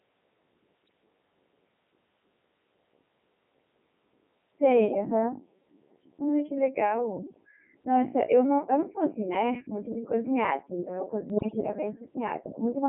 Sei, aham. Ai, que legal. Nossa, eu não, eu não sou assim, né? Muito de cozinhar, assim. Então, eu cozinho geralmente assim, ah, tô com muita